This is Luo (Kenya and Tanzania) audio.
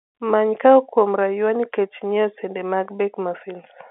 many koa kuom raywa nikech nyiew sende mag bek muffins